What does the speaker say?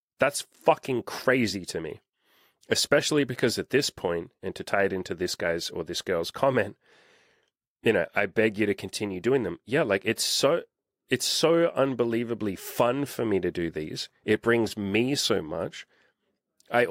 That's fucking crazy to me. Especially because at this point, and to tie it into this guy's or this girl's comment, you know, I beg you to continue doing them. Yeah, like it's so it's so unbelievably fun for me to do these. It brings me so much. I